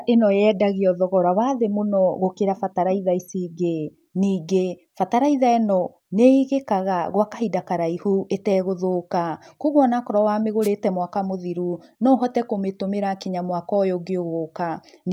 ĩno yendagio thogora wa thĩ mũno gũkĩra bataraitha ici ingĩ. Ningĩ bataraitha ĩno nĩigĩkaga gwa kahinda karaihũ ĩtegũthũka koguo ona akorwo wamĩgũrĩte mwaka mũthirũ no ũhote kũmĩtũmĩra nginya mwaka ũyũ ũngĩ ũgũka.